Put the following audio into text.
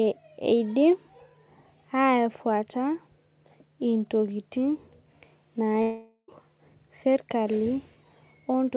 eidip ai fuata intokiting nayieu serkali,